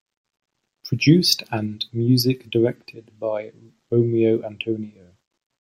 Produced and Music Directed by Romeo Antonio.